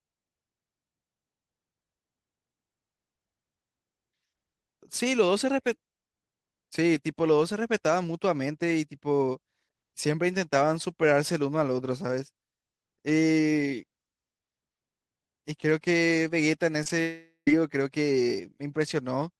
Sí, los dos se respet- sí, tipo, los dos se respetaban mutuamente y tipo, siempre intentaban superarse el uno al otro, ¿sabes? Eh, y creo que Vegeta en ese sentido, creo que me impresionó.